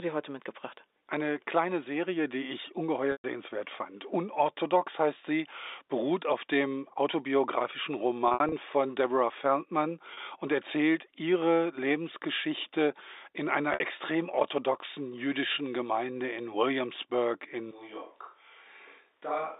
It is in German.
Sie heute mitgebracht? Eine kleine Serie, die ich ungeheuer sehenswert fand. Unorthodox heißt sie, beruht auf dem autobiografischen Roman von Deborah Feldman und erzählt ihre Lebensgeschichte in einer extrem orthodoxen jüdischen Gemeinde in Williamsburg in New York. Da